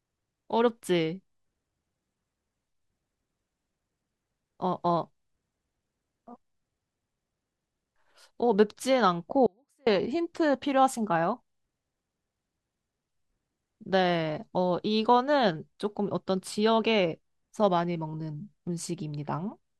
어렵지? 어, 어. 어, 맵진 않고, 힌트 필요하신가요? 네, 어, 이거는 조금 어떤 지역에서 많이 먹는 음식입니다.